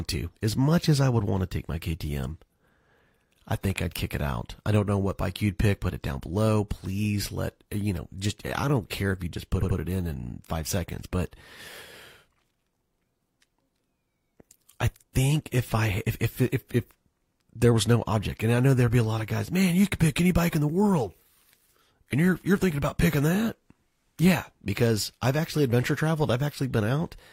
to, as much as I would want to take my KTM, I think I'd kick it out. I don't know what bike you'd pick. Put it down below. Please let, you know, just, I don't care if you just put it in in five seconds, but I think if I, if, if, if, if there was no object, and I know there'd be a lot of guys, man, you could pick any bike in the world. And you're, you're thinking about picking that? Yeah, because I've actually adventure traveled. I've actually been out